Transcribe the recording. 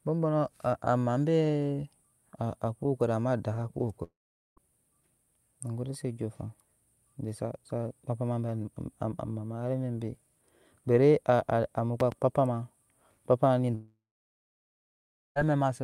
abɔbɔnɔ amaa bee akpaa okɔkɔri amana adaa sa upaa akɔkɔɔri ma gode se andyɔɔŋfan ide sa kpam pama abe amam hari bebe beri amokpa kpam pama ebe amɛk ema